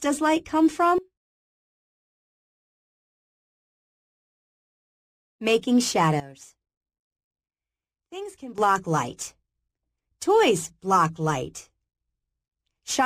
does light come from? Making shadows. Things can block light. Toys block light. Shine